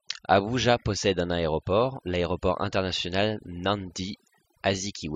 Abuja possède un aéroport, l'aéroport international Nnamdi Azikiwe.